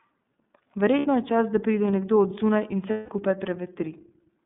Verjetno je čas, da pride nekdo od zunaj in vse skupaj prevetri.